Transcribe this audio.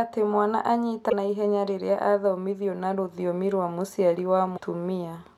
atĩ mwana anyitaga naihenya rĩrĩa athomithio na rũthiomi rwa mũciari wa mũtumia